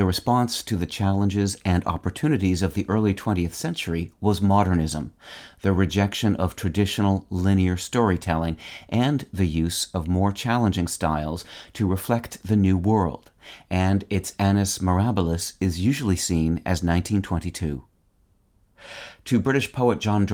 response to the challenges and opportunities of the early 20th century was modernism, the rejection of traditional linear storytelling, and the use of more challenging styles to reflect the new world, and its annus mirabilis is usually seen as 1922. To British poet John